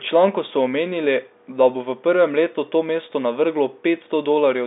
članku so omenili, da bo v prvem letu to mestu navrglo petsto dolarjev